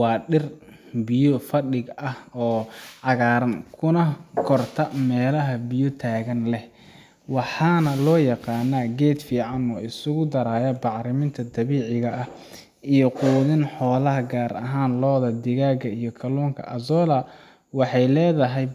waa dhir biyo fadhiga ah oo cagaaran kuna korta meelaha biyo taagan leh waxaana loo yaqaanaa geed si fiican isugu daraya bacriminta dabiiciga ah iyo quudin xoolaha gaar ahaan lo’da digaaga iyo kalluunka azolla waxay leedahay